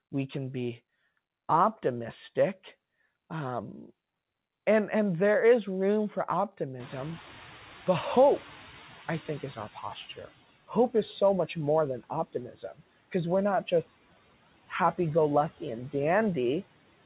We can be optimistic. Um, and, and there is room for optimism, but hope, I think, is our posture. Hope is so much more than optimism because we're not just happy go lucky and dandy